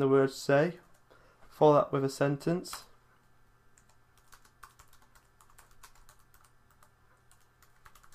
the word say follow that with a sentence